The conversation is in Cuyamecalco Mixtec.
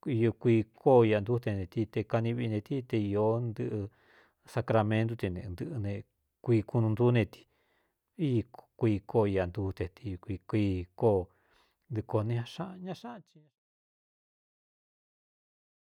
kuii kóo ia ntú te ne tí te kani viꞌi ne tí te īó ntɨꞌɨ sacramentu ti neɨꞌɨ ne kuii kunu ntúú ne ti í kuii kóo ia ntúte ti kuii kuii kóó dɨɨ kōo n xña xáꞌan ci ña xáꞌan ci kudadú chi īo kui kunu ntúú ne